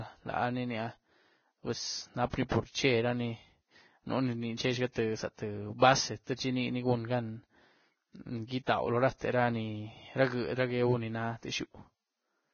laní ni áh puz nap'ni por cherani. Nú ni rní chezg'a tïé za tïé base te chi nini gún'gan mm- gítau lo rate ra ni, ra g'iëdy ra geu ni na tíex yúh.